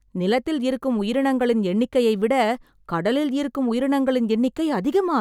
நிலத்தில் இருக்கும் உயிரினங்களின் எண்ணிக்கையை விட கடலில் இருக்கும் உயிரினங்களின் எண்ணிக்கை அதிகமாமே